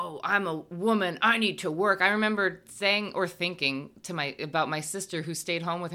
I'm a woman. I need to work. I remember saying or thinking to my about my sister who stayed home with